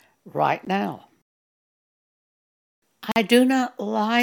right now. I do not like